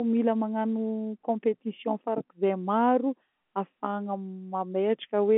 mila magnano compétition farakize maro afahagna mametraka hoe